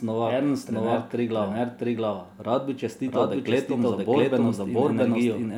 Ernest Novak, trener Triglava: "Rad bi čestital dekletom za borbenost in